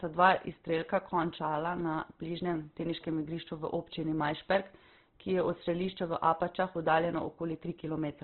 sta dva izstrelka končala na bližnjem teniškem igrišču v občini Majšperk, ki je od strelišča v Apačah oddaljeno okoli tri kilometre.